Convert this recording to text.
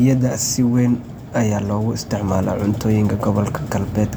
si weyn ayaa loogu isticmaalaa cuntooyinka gobolka Galbeedka